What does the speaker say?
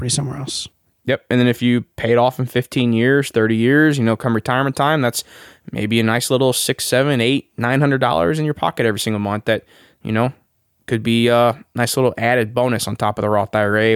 somewhere else. Yep. And then if you pay it off in 15 years, 30 years, you know, come retirement time, that's maybe a nice little six, seven, eight, nine hundred dollars in your pocket every single month that, you know, could be a nice little added bonus on top of the Roth IRA